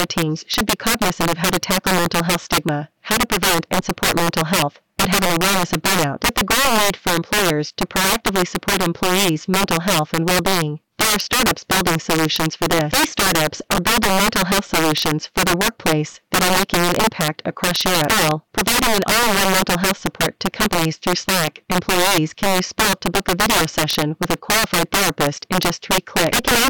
teams should be cognizant of how to tackle mental health stigma how to prevent and support mental health, and have an awareness of burnout. With the growing need for employers to proactively support employees' mental health and well being, there are startups building solutions for this. These startups are building mental health solutions for the workplace that are making an impact across Europe. Spill, providing an all in one mental health support to companies through Slack, employees can use Spill to book a video session with a qualified therapist in just three clicks. They can also